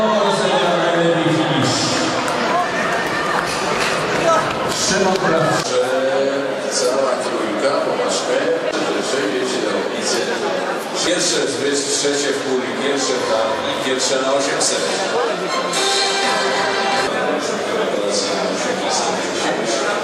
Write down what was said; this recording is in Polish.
pierwsze w trzecie w kuli, pierwsze w tam i pierwsze na 800.